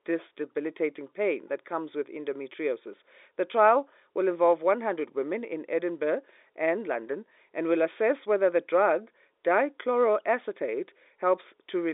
this debilitating pain that comes with endometriosis. The trial will involve 100 women in Edinburgh and London and will assess whether the drug Dichloroacetate helps to